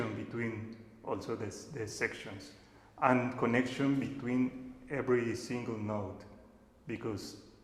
between also the, the sections and connection between every single node because